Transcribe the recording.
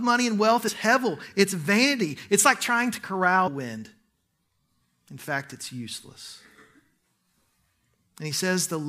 money and wealth is hevel, it's vanity, it's like trying to corral wind. In fact, it's useless. And he says the